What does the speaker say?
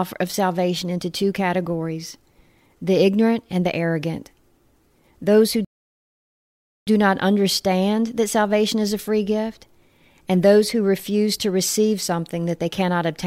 offer of salvation into two categories the ignorant and the arrogant. Those who do not understand that salvation is a free gift, and those who refuse to receive something that they cannot obtain